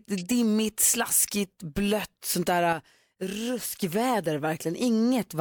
det är dimmigt, slaskigt, blött, sånt där ruskväder verkligen. Inget